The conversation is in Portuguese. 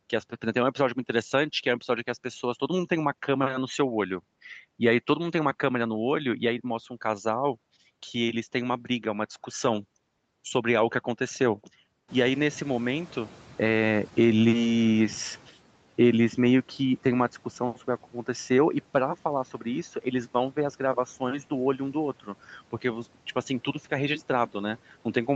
que as, tem um episódio muito interessante, que é um episódio que as pessoas, todo mundo tem uma câmera no seu olho. E aí todo mundo tem uma câmera no olho e aí mostra um casal que eles têm uma briga, uma discussão sobre algo que aconteceu. E aí nesse momento, é, eles eles meio que têm uma discussão sobre o que aconteceu, e para falar sobre isso, eles vão ver as gravações do olho um do outro. Porque, vo- tipo assim, tudo fica registrado, né? Não tem como